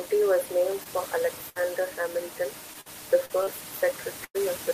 was named for Alexander Hamilton, the first Secretary of the